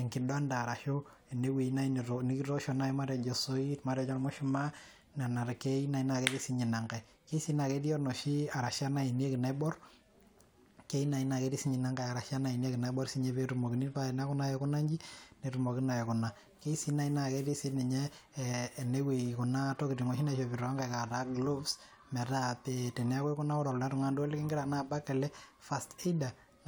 enkindonta arashu enewei naai nikitoosho naayi matejo osoit matejo ormushumaa nena keiu neti sinye ina nkae keyiuu sii naa ketii enoshi arasha naenieki onoshi naiborr keyiu naii naa ketii sinye ina nkae arasha naenieki naiborr peetumoki pee eneaku naji eikuna inji netumoki naa aikuna keii sii naii naa keetii sininye enewei kuna tokiting' oshi naishopi too nkaek ataa gloves metaa teneaku ekuna ilo tung'ani duo likingira abak ele first aider